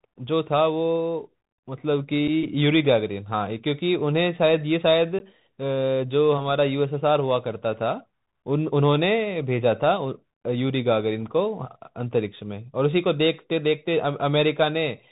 जो था वो मतलब कि यूरी गैगरिन हाँ ये- क्योंकि उन्हें शायद ये शायद अ, जो हमारा यूएसएसआर हुआ करता था उन उन्होंने भेजा था उ- यूरी गागरिन को अंतरिक्ष में और उसी को देखते देखते अ- अमेरिका ने